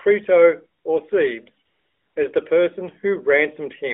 Crito, or Cebes, as the person who ransomed him.